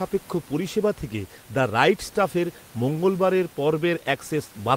সাপেক্ষ পরিষেবা থেকে, ‘দ্য রাইট স্টাফের’ মঙ্গলবারের পর্বের অ্যাক্সেস